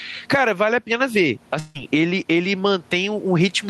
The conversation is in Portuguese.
Cara, vale a pena ver. Assim, ele ele mantém um um ritmo